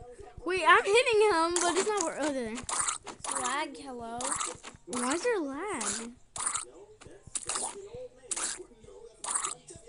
Wait, I'm hitting him, but it's not working. Oh, there. Lag, hello. Why is there lag?